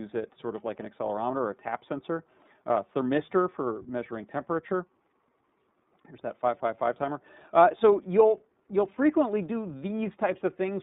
use it sort of like an accelerometer or a tap sensor. Uh, thermistor for measuring temperature. Here's that 555 timer. Uh, so you'll you'll frequently do these types of things